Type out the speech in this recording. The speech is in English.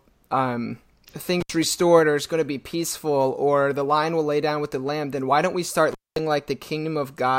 um, things restored or it's going to be peaceful or the lion will lay down with the lamb, then why don't we start like the kingdom of God